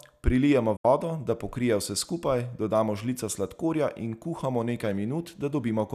prilijemo vodo, da pokrije vse skupaj, dodamo žlico sladkorja in kuhamo nekaj minut, da dobimo